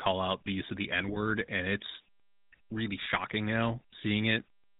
call out the use of the N word, and it's really shocking now seeing it.